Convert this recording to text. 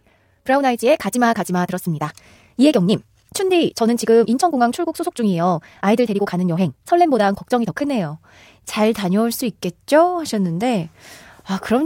브라운 아이즈의 가지마 가지마 들었습니다. 이혜경님, 춘디, 저는 지금 인천공항 출국 소속 중이에요. 아이들 데리고 가는 여행, 설렘보단 걱정이 더 크네요. 잘 다녀올 수 있겠죠? 하셨는데, 아,